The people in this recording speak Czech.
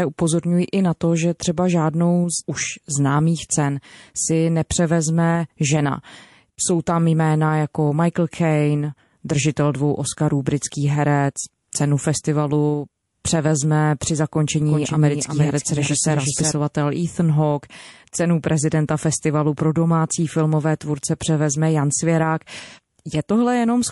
upozorňují i na to, že třeba žádnou z už známých cen si nepřevezme žena. Jsou tam jména jako Michael Caine, držitel dvou Oscarů, britský herec, cenu festivalu převezme při zakončení americký herec, režisér a spisovatel Ethan Hawke. Cenu prezidenta festivalu pro domácí filmové tvůrce převezme Jan Svěrák. Je tohle jenom